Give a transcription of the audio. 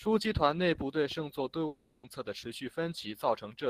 枢机团内部对圣座对策的持续分歧造成这